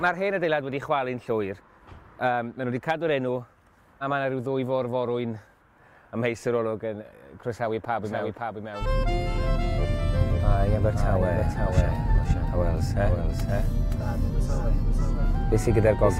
Mae'r hen adeilad wedi chwalu'n llwyr. Um, mae nhw wedi cadw'r enw, a mae yna rhyw ddwy fôr forwyn ymheis yr olwg yn croesawu pab i mewn. A i Abertawe, Osian, a Wels, he? Da, ddim yn Beth sy'n gyda'r